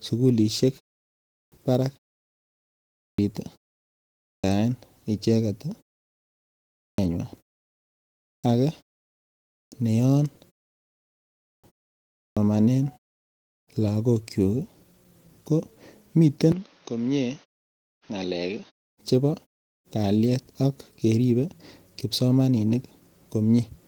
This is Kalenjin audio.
sukulishiekab barak asikobit kosuldaen icheget somanenywai age ne yoon kosamanee lagokchun ko mitei komyee ng'alek chebo kalyet ak ribei kipsomaninik komyee